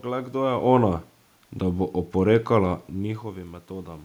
le kdo je ona, da bo oporekala njihovim metodam?